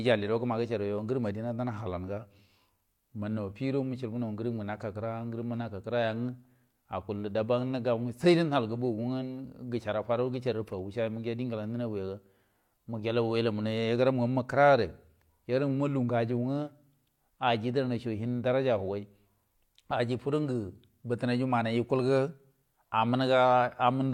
naji alliro gecar ngrim adinna nan halanga manno afigudo nicilbuno ngrim adinna ngrimma naka kira yen akulge dabba nge niga sai de nigal nge gabonge gecar ra fado fada yen nga diy ngela nicega gallau wellamma yegeramma kira gede – yo ge lugu ajun nge aji dan woco hin darajan nge hogo, aji fudunge bitinai yo manai yukul nge amun ga amun